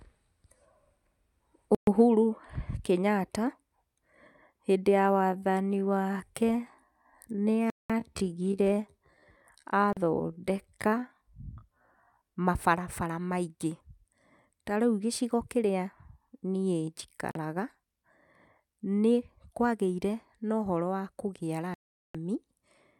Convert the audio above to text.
Uhuru Kenyatta, hĩndĩ ya wathani wake nĩ atigire athondeka mabarabara maingĩ, tarĩu gĩcigo kĩrĩa niĩ njikaraga, nĩ kwagĩire nohoro wakũgĩa rami,